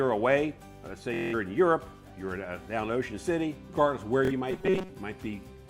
you're away, let's say you're in Europe, you're in, uh, down in Ocean City, regardless where you might be, might be